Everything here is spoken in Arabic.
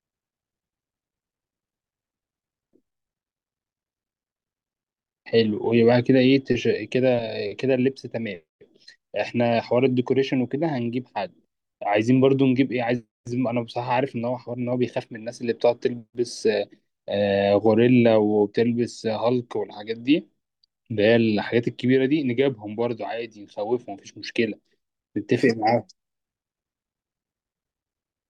حلو ويبقى كده ايه تش... كده كده اللبس تمام احنا حوار الديكوريشن وكده هنجيب حد عايزين برضو نجيب ايه عايز انا بصراحة عارف ان هو حوار ان هو بيخاف من الناس اللي بتقعد تلبس آه، آه، غوريلا وبتلبس آه، هالك والحاجات دي اللي هي الحاجات الكبيرة دي نجيبهم برضو عادي نخوفهم مفيش مشكلة نتفق معاه